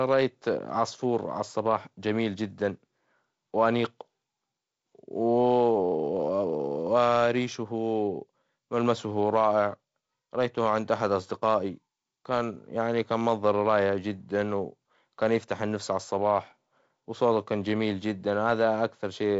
رأيت عصفور عالصباح جميل جدا وأنيق و وريشه ملمسه رائع، رأيته عند أحد أصدقائي، كان يعني كان منظهره رائع جدا كان يفتح النفس على الصباح، وصوته كان جميل جدا، هذا أكثر شي